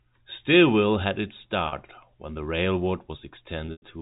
Stilwell had its start when the railroad was extended to